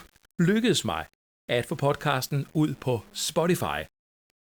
lykkedes mig at få podcasten ud på Spotify.